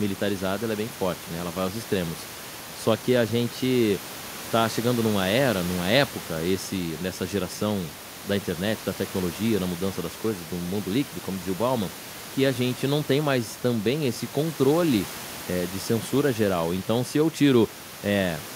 militarizada é bem forte, né? ela vai aos extremos. Só que a gente está chegando numa era, numa época, esse nessa geração da internet, da tecnologia, na mudança das coisas, do mundo líquido, como dizia o Bauman, que a gente não tem mais também esse controle é, de censura geral. Então, se eu tiro é,